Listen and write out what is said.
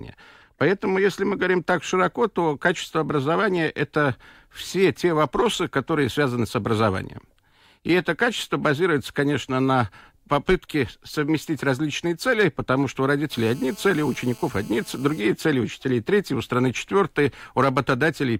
Поэтому, если мы говорим так широко, то качество образования – это все те вопросы, которые связаны с образованием. И это качество базируется, конечно, на попытки совместить различные цели, потому что у родителей одни цели, у учеников одни, другие цели, у учителей третьи, у страны четвертые, у работодателей